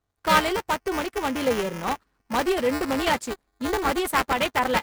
காலைல பத்து மணிக்கு வண்டியில ஏறினோம் மதியம் இரண்டு மணியாச்சு இன்னும் மதிய சாப்பாடே தரல